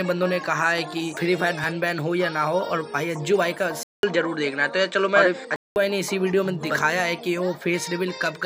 बंदों ने कहा है की फ्री फायर हैंड बैन हो या ना हो और भाई अज्जू भाई का सकल जरूर देखना है तो चलो मैं अज्जू भाई ने इसी वीडियो में दिखाया है की वो फेस रिविल कब